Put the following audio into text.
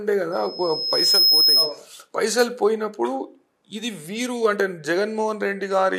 నుండే కదా పైసలు పోతాయి పైసలు పోయినప్పుడు ఇది వీరు అంటే జగన్మోహన్ రెడ్డి గారి